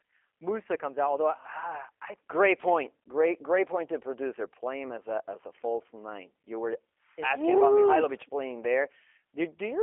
Musah comes out. Although, I, ah, I, great point, great great point to producer. Play him as a as a false nine. You were asking Woo! about Mihailovic playing there. Do, do you